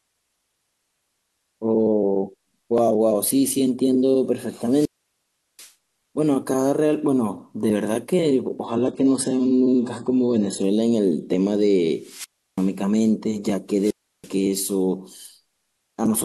Oh, wow, wow, sí, sí entiendo perfectamente. bueno, acá real, bueno, de verdad que ojalá que no sea nunca como Venezuela en el tema de económicamente, ya que que eso. A nosotros